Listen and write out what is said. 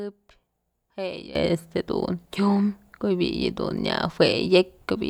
je'e yëdun tyum ko'o bi'i yëdun jue yëkyë bi'i